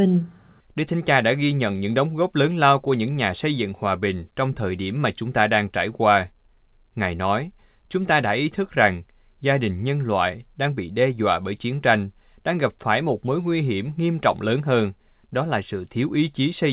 bình. Đức Thánh Cha đã ghi nhận những đóng góp lớn lao của những nhà xây dựng hòa bình trong thời điểm mà chúng ta đang trải qua. Ngài nói, chúng ta đã ý thức rằng gia đình nhân loại đang bị đe dọa bởi chiến tranh, đang gặp phải một mối nguy hiểm nghiêm trọng lớn hơn, đó là sự thiếu ý chí xây